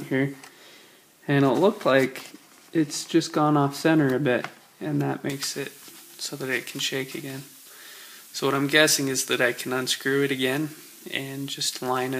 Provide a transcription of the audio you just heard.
here. And it looked like it's just gone off center a bit, and that makes it so that it can shake again. So what I'm guessing is that I can unscrew it again and just line